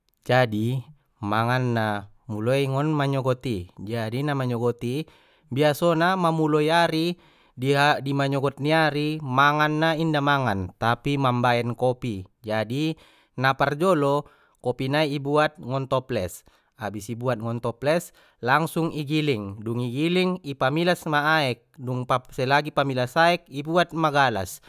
Jadi mangan na muloi ngon manyogot i jadi na manyogot i biasona mamuloi ari di manyogot ni ari mangan na inda mangan tapi mambaen kopi jadi, na parjolo kopi nai ibuat ngon toples abis ibuat ngon toples langsung i giling dung igiling ipamilas ma aek selagi pamilas aek i buat ma galas